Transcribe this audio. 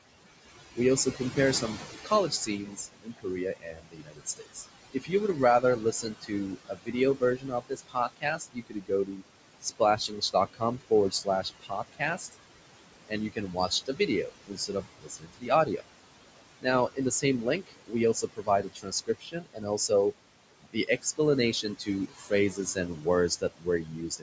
We also compare some college scenes in Korea and the United States. If you would rather listen to a video version of this podcast, you could go to splashenglish.com forward slash podcast and you can watch the video instead of listening to the audio. Now, in the same link, we also provide a transcription and also the explanation to phrases and words that were used